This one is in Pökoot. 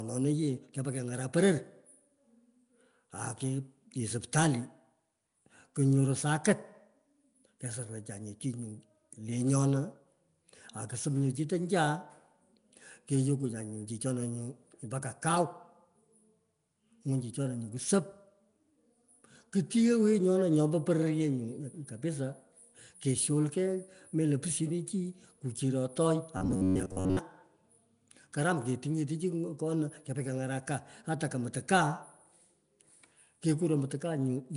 yee, kepa keng’arak poror aa kep nye sipral, kunyoru sakit kesararacha nyu chi lenyona, akusop nyu chitonjaa, keyokucha nyu chichona nyuu mpaka kau. Ngwun nyu chichona kusop. Kutighoi nyona nyopo pororyenyu kapisa, kesholkei, melo pishinichi kuchirotoi aa mominye kona. Kram keting’eti chi kona, kepa kenyaraka, ata ko mtakaa kekoru mtakaa nyo